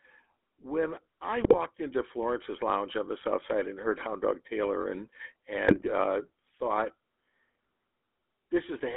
when I walked into Florence's Lounge on the South Side and heard Hound Dog Taylor and and uh, thought, this is the